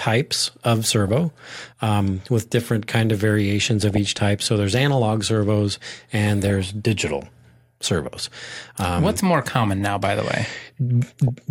types of servo um, with different kind of variations of each type. So there's analog servos and there's digital servos. Um, What's more common now, by the way?